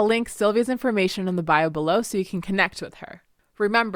link Silvia's information in the bio below so you can connect with her. Remember,